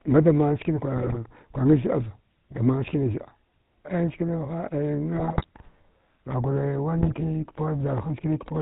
ngadaman skina kuəangilzəava daman sikna zda aya njkine vaha aya na kagure wainik pghi vjarha chkani kpghi